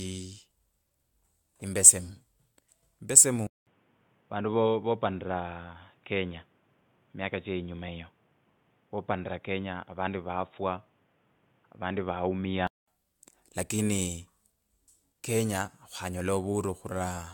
ranji imbesemu imbesemu vanduvo vopanira kenya miaka che inyuma eyo vopanira kenya. avandi vafwa. avandi vaumia lakini kenya kwa nyolaa vuhuru khurula